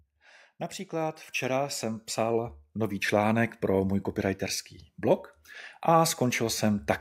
Například včera jsem psal nový článek pro můj copywriterský blog a skončil jsem